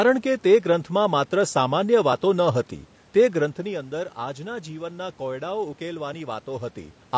કારણ કે તે ગ્રંથમાં માત્ર સામાન્ય વાતો ન હતી તે ગ્રંથની અંદર આજના જીવનના કોયડાઓ ઉકેલવાની વાતો હતી